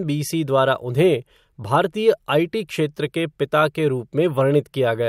CNBC द्वारा उन्हें 'भारतीय आईटी क्षेत्र के पिता' के रूप में वर्णित किया